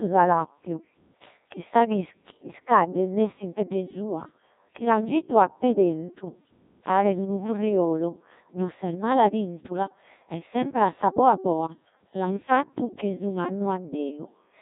Salappiu, chissà chi iscaddet nessi in pedde sua. Che l'han giuttu a pé tentu, paret unu furriolu, non ses mala tintula, est sempre a s'abboa abboa. L'an fattu chei su mannu a